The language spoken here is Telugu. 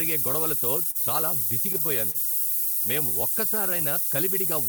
జరిగే గొడవలతో చాలా విసిగిపోయాను. మేం ఒక్కసారైనా కలివిడిగా